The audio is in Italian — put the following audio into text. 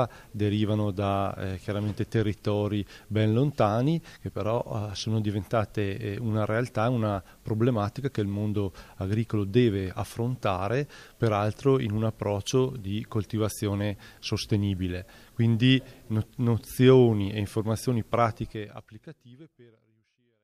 derivano da eh, chiaramente territori ben lontani, che però eh, sono diventate eh, una realtà, una problematica problematica che il mondo agricolo deve affrontare, peraltro in un approccio di coltivazione sostenibile. Quindi no nozioni e informazioni pratiche applicative per riuscire